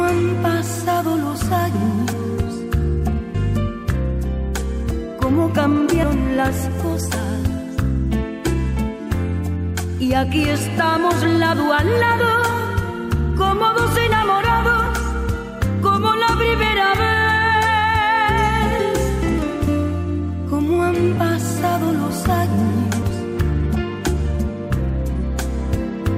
han pasado los años, cómo cambiaron las cosas. Y aquí estamos lado a lado